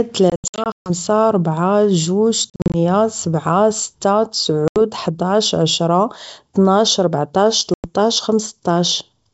3 5 4 2 8 7 6 9 11 12 14 13 10 15